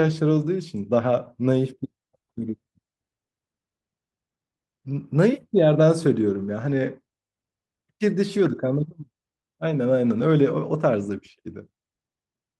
yaşlar olduğu için daha naif bir, naif bir yerden söylüyorum ya. Hani fikirdeşiyorduk anladın mı? Aynen aynen öyle o, o tarzda bir şeydi.